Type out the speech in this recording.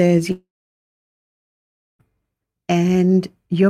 says, and you're